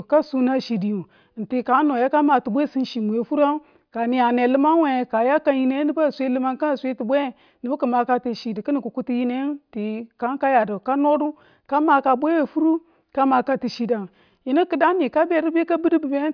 ka suna chidiyu ti kang no yaka ma ti bwesim chimu we furanngu ka ni ane limangu wenge ka ya kan yinengu a swe limang kangu a swe ti bwe nibu ki makatu chidu kini kikuti yinengu ti knang ka yadu ka nodu ka maka bwe we furu ka maka ti chidu yinu kidangu ni ki badu beka bi̱du bi̱dde